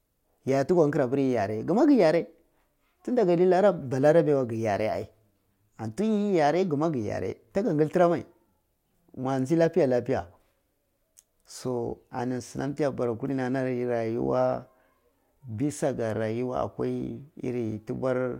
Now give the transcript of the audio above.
ya ti go nkira pir yi yare, gi ma gi yare toh tun da gadi bararabe weh gi yare ai an fu yi ye yi yare ai kuma gi yare fa gingil tsira mai mwa ji lapiya lapiya so ani sinam fi ya da bara kulin ahani so rayuwa bias ga rayuwa aka iri tubwar